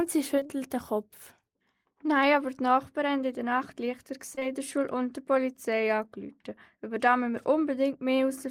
Franzi schüttelt den Kopf. Nein, aber die Nachbarn haben in der Nacht Lichter gesehen, der Schule und der Polizei angerufen. Über das müssen wir unbedingt mehr